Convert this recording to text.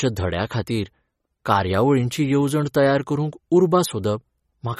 धड्याखातीर कार्यावळींची येवजण तयार करूंक उर्बा सोदप म्हाका